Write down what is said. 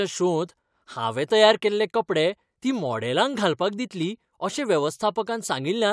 शोंत हांवें तयार केल्ले कपडे ती मॉडेलांक घालपाक दितली अशें वेवस्थापकान सांगिल्ल्यान